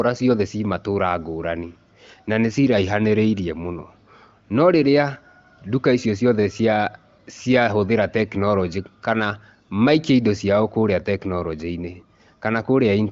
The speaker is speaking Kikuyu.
ciothe cimatũra ngũrani na nĩ ciraihanĩrĩirie mũno no rĩrĩa nduka icio ciothe cia cia hũthĩra tekinoronjĩ kana maikia indo ciao kũrĩa tekinoronjĩ-inĩ kana kũrĩa